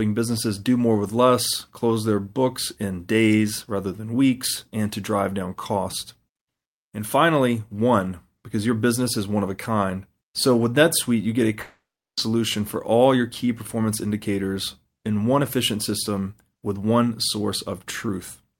businesses do more with less, close their books in days rather than weeks, and to drive down cost. And finally, one, because your business is one of a kind. So with NetSuite, you get a solution for all your key performance indicators in one efficient system with one source of truth.